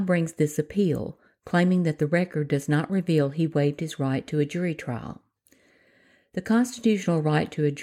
brings this appeal, claiming that the record does not reveal he waived his right to a jury trial. The constitutional right to a